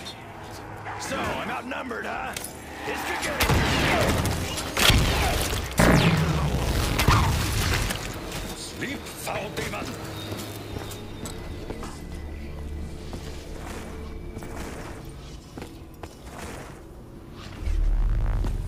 So, I'm outnumbered, huh? This could get Sleep, foul demon!